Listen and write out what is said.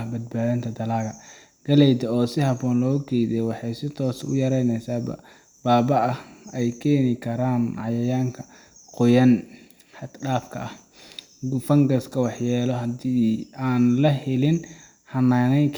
ah badbaadinta dalagga. Galleyda oo si habboon loo kaydiyo waxay si toos ah u yareysaa baaba’ka ay keeni karaan cayayaanka, qoyaan xad dhaaf ah, iyo fangas waxyeelo leh. Haddii aan la helin hannaan